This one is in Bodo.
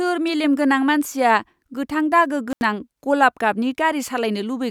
सोर मेलेम गोनां मानसिया गोथां दागो गोनां गलाब गाबनि गारि सालायनो लुबैगोन?